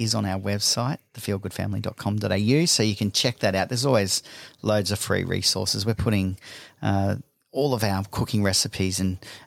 is on our website, thefeelgoodfamily.com.au. So you can check that out. There's always loads of free resources. We're putting uh, all of our cooking recipes and